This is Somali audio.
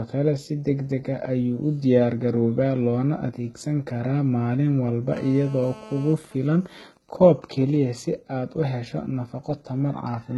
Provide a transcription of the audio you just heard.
kale si degdeg ah ayuu u diyaargaroobaa, loona adeegsan karaa maalin walba iyadoo kugu filan koob keliya si aad uga hesho nafaqo iyo tamar caafimaad